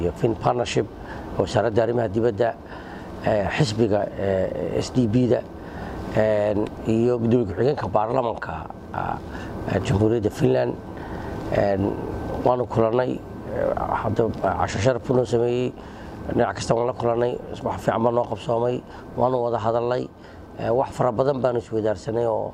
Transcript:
iyo fin partnership wasaaradda arrimaha dibadda eh, xisbiga s d b-da iyo gudoomiye ku-xigeenka baarlamanka jamhuuriyadda finland waanu kulannay casho sharaf buu sameeyey dhinac kasta waan la kulannay wax fiican baa noo qabsoomay waanu wada hadalnay Eh, wax fara badan baanu iswadaarsanay oo